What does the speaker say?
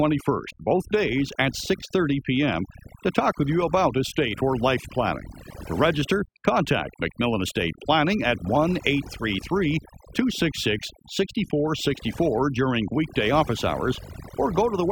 21st, both days at 6:30 p.m. to talk with you about estate or life planning. To register, contact MacMillan Estate Planning at 1 833 266 6464 during weekday office hours or go to the